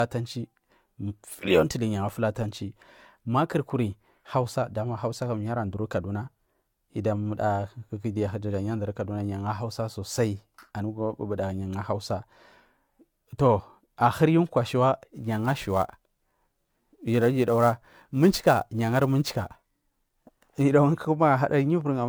fulatanchi fluently yu angari fulatanchi markurkunn hausa da ama hausa yu latari ivi kaduna inda ra mbuda yu indaraja yu angari hausa sosai anu mbubuda yu angari hausa anu mbubuda yu angari hausa toh ahuriyu kwa shuwa yu angari michika yudagumari kuku magu ahadari yu ivur gari